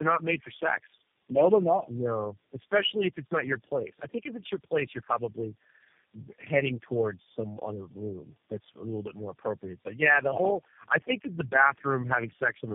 are not made for sex. No, they're not. No, especially if it's not your place. I think if it's your place, you're probably heading towards some other room that's a little bit more appropriate. But yeah, the wow. whole I think that the bathroom having sex on the